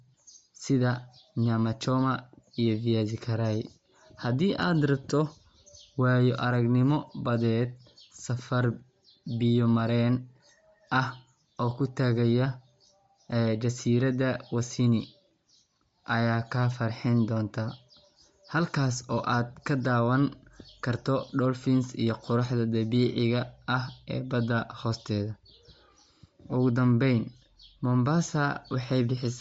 sitha nyama shoma iyo viazi karai, hadii aad rabto in aad aragto waya arag nimo badeed biya maren ah oo kutagaya jasiraaada aya ka farxini donta, halkas oo aad ka dawan karto quraxda dabiciga ah ee bada hosteeda, ugu Danben mombasa waxee bixisa.